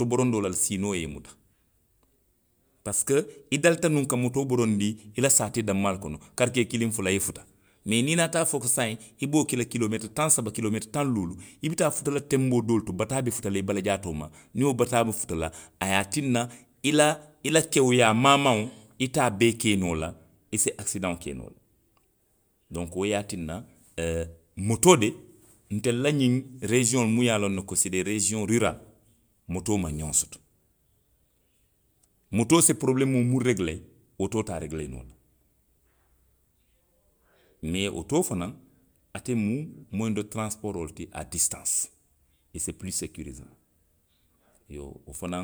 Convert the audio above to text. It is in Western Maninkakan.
borondoo la le siinoo ye i muta. Parisiko i dalita nuŋ ka motoo borondi i la saatee danmaa le kono, karicee kiliŋ, fula, i ye futa. Mee niŋ i naata a fo saayiŋ i be wo ke la kilomeetiri taŋ saba, kilomeetiri taŋ luulu. i bi taa futa la tenboo doo le to bataa be futa la i balajaatoo ma. niŋ wo bataa niŋ wo bataa be futa la. a ye a tinna, i la, i la kewuyaa maamaŋo, ite a bee ke noo la. I se akisidaŋo ke noo le. Donku wo ye a tinna, ee motoo de. ntelu la ňiŋ reesiyoŋolu muŋ ye a loŋ ne ko se dee reesiyoŋ riiraali, motoo maŋ ňoŋo soto. Motoo se porobuleemoo muŋ reegilee, otoo te a reegilee noo la. Mee otoo fanaŋ. ate mu moweŋ do taransipooroo le ti aa disitansi, e se pilii sekiirisaŋ iyoo wo fanaŋ,